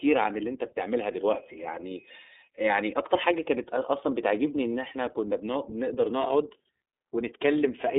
كتير عن اللي انت بتعملها دلوقتي يعني يعني اكتر حاجة كانت اصلا بتعجبني ان احنا كنا بنق- بنقدر نقعد ونتكلم في